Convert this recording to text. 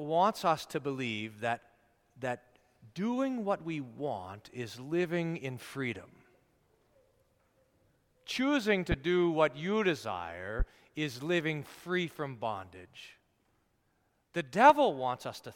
wants us to believe that, that doing what we want is living in freedom. Choosing to do what you desire is living free from bondage. The devil wants us to